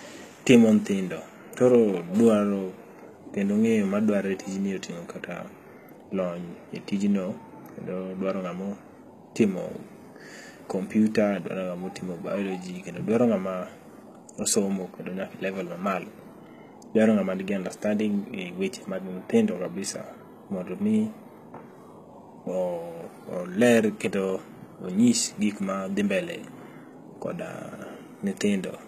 timo nthindo. Koro dwaro kendo ng'eyo madwarore e tijni oting'o kata lony e tijno kendo dwaro ng'amotimo kompyuta, dwaro ng'amotimo Biology. Kendo dwaro ng'amo osomo kendo nyake levol ma malo. Dwaro ng'ama nigi understanding e weche mag nthindo kabisa mondo mi oler kendo onyis gik ma dhi mbele kod nthindo.